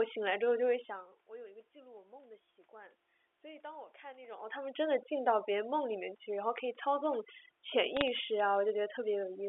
醒来之后就会想，我有一个记录我梦的习惯，所以当我看那种哦，他们真的进到别人梦里面去，然后可以操纵潜意识啊，我就觉得特别有意